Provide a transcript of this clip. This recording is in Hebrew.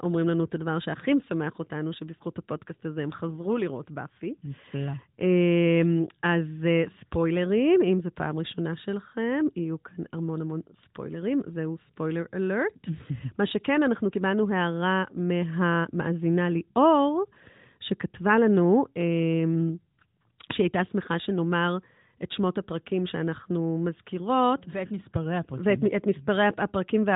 לנו את הדבר שהכי משמח אותנו, שבזכות הפודקאסט הזה הם חזרו לראות באפי. נפלא. אה, אז אה, ספוילרים, אם זו פעם ראשונה שלכם, יהיו כאן המון המון ספוילרים, זהו ספוילר אלרט. מה שכן, אנחנו קיבלנו הערה מהמאזינה ליאור, שכתבה לנו אה, אמ, שהיא הייתה שמחה שנאמר את שמות הפרקים שאנחנו מזכירות. ואת מספרי הפרקים. ואת מספרי הפרקים